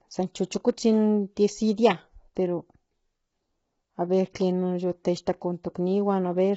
san chukukuzhin yes sen dia pero aver tlen nono to techtako non no iknihuan aver